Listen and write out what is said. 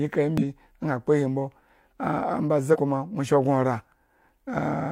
yi kahe mbi aña kpo ohi mbo. a ambaze kuma nwo shro gno oran